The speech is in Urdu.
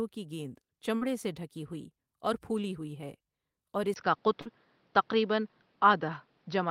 کی گیند چمڑے سے ڈھکی ہوئی اور پھولی ہوئی ہے، اور اس کا قطر تقریباً آدہ جمع چار